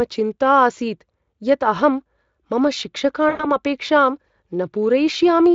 चिन्ता आसीत् यत् अहं मम शिक्षकाणाम् अपेक्षां न पूरयिष्यामि